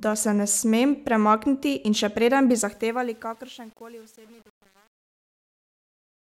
da se ne smem premakniti, in še preden bi zahtevali kakršen koli osebni dokument, sem bil vklenjen.